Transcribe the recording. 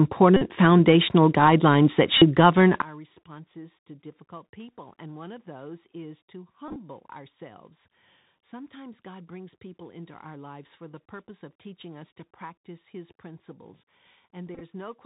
important foundational guidelines that should govern our responses to difficult people, and one of those is to humble ourselves. Sometimes God brings people into our lives for the purpose of teaching us to practice His principles, and there's no